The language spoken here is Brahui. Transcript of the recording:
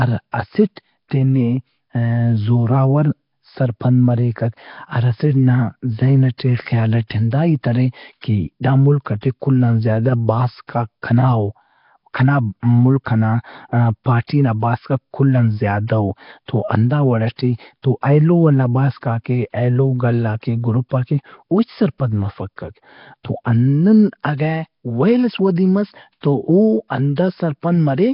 ہر اسٹ یتنے زوراور سرپند مریکک۔ ہر اسٹ نا ذہن ئٹے، خیال ئٹے ہندا ہیت ارے کہ دا ملک ئٹے کل آن زیات باسکاک کنا او۔ کنا ملک ئنا پارٹی نا باسکاک کل آن زیادہ او۔ تو ہندا وڑ ئٹے تو ایلو ولّا باسکاک ئے، ایلو گلّاک ئے، گروپاک ئے او ہچ سرپند مفکک۔ توہنُّن اگہ ویل ئس ودی مس تو او ہندا سرپند مریک۔